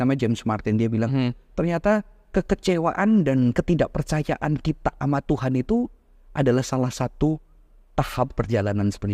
namanya James Martin. Dia bilang hmm. ternyata kekecewaan dan ketidakpercayaan kita sama Tuhan itu adalah salah satu tahap perjalanan